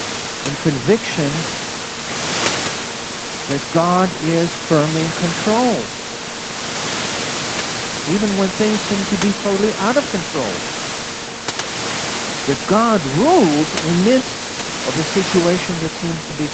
and conviction that God is firmly in control, even when things seem to be totally out of control. That God rules in the midst of a situation that seems to be